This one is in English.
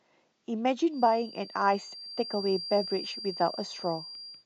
imagine buying an iced takeaway beverage without a straw